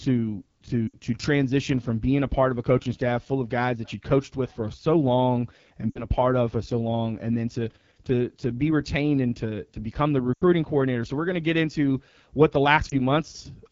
to to to transition from being a part of a coaching staff full of guys that you coached with for so long and a part of for so long, and then to to to be retained and to to become the recruiting coordinator. So we're going to get into what the last few months